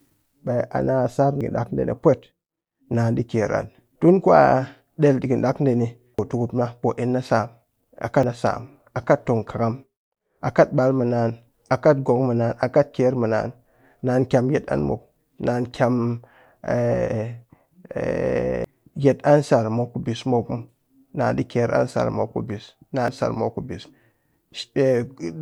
Ɓe a na a sar ɗikɨn ɗaakɗe ni pwet naan ɗii kyer'an tun kwa ɗel ɗikɨn ɗaakɗeeni pootukupna sam akat sam akat tong kɨkam kat ɓal mɨ naan akat ngong mɨ naan akat kyer mɨ naan. Naan kyam yet an muw naan kyam yet an sar mop kubis muw, naan ɗii kyer an sar mop kubis naan sar mop kubis ɓe